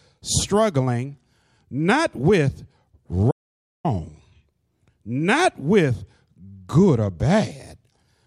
struggling not with right wrong, not with good or bad,